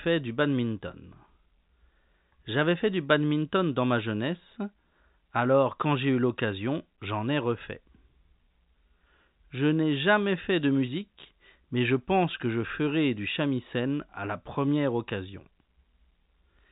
fais du badminton. J'avais fait du badminton dans ma jeunesse, alors quand j'ai eu l'occasion, j'en ai refait. Je n'ai jamais fait de musique, mais je pense que je ferai du chamisène à la première occasion.